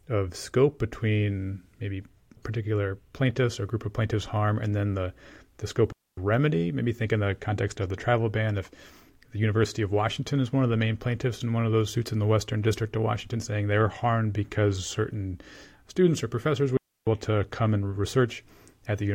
of scope between maybe particular plaintiffs or group of plaintiffs harm and then the the scope remedy. Maybe think in the context of the travel ban if the University of Washington is one of the main plaintiffs in one of those suits in the Western District of Washington, saying they were harmed because certain students or professors wouldn't able to come and research at the